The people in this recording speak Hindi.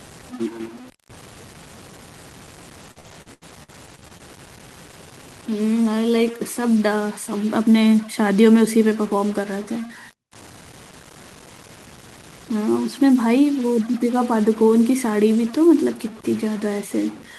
वो हम्म लाइक सब डा, सब अपने शादियों में उसी पे परफॉर्म कर रहे थे हाँ, उसमें भाई वो दीपिका पादुकोण की साड़ी भी तो मतलब कितनी ज्यादा ऐसे